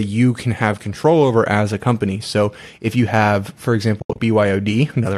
you can have control over as a company. So, if you have, for example, a BYOD, another